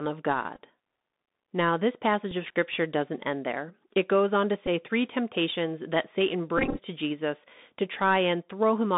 of God, now, this passage of scripture doesn't end there. It goes on to say three temptations that Satan brings to Jesus to try and throw him